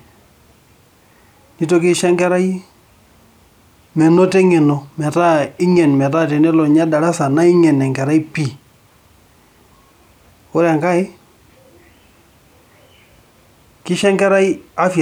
nitoki isho enkerai menoto eng'eno metaa ing'en metaa tenelo nye darasa nae ng'en enkerai pii. Ore enkae kisho enkerai afya